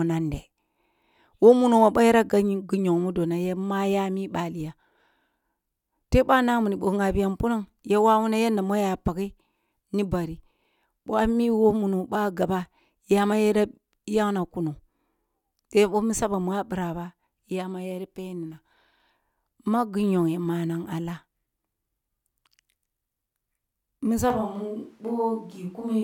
munam de who muno boh yara gabh gi nyogho mudo m naya maya a mi baliya, tebh boh a na ma who nghabiya punam ya wawuna yanda mu a ya paghi ni bari boh a mi who muno boh a gaba yama yara yangna kuno, tebeh misah ba ma birah bay ama yara penina maghgi nyogho manahg a lah, midah ba boh gi kume